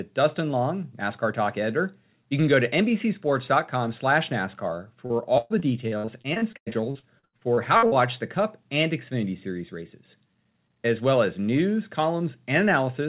with Dustin Long, NASCAR Talk editor. You can go to NBCSports.com slash NASCAR for all the details and schedules for how to watch the Cup and Xfinity Series races, as well as news, columns, and analysis